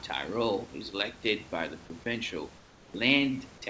Tyrol is elected by the provincial "Landtag"